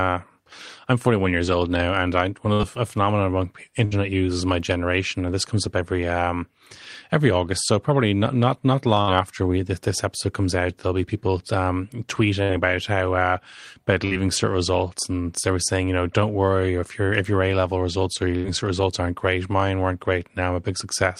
uh, I'm 41 years old now, and I one of the phenomena among internet users my generation, and this comes up every um every August, so probably not not not long after we this, this episode comes out, there'll be people um, tweeting about how uh, about leaving cert results, and they were saying, you know, don't worry if your if your A level results or your leaving cert results aren't great, mine weren't great, now I'm a big success,